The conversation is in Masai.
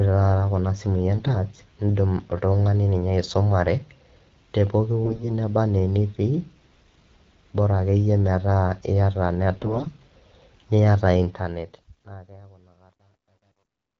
taata kuna simui entaach iindim oltungani ninye aisumare teepokin wueji naba enaa enitii, bora akeyie metaa iyata network, niata internet, naa keaku inakata etareto kuna